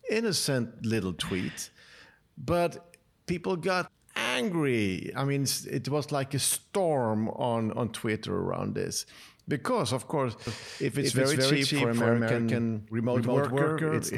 innocent little tweet, but people got angry. I mean, it was like a storm on, on Twitter around this. Because, of course, if it's very cheap for American remote worker, it's